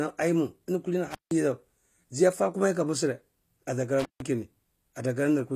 nam imu kulini ani yidau, ziyah fa kwume kabu si de afa khira mulkirni afa khara nir